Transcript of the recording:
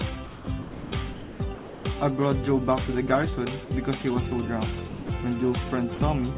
I brought Joe back to the garrison because he was so drunk. When Joe's friends saw me,